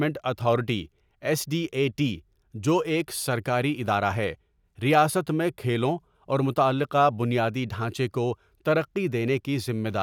authority S D A T, جو ایک سرکاری ادارہ ہے، ریاست میں کھیلوں اور متعلقہ بنیادی ڈھانچے کو ترقی دینے کی ذمہ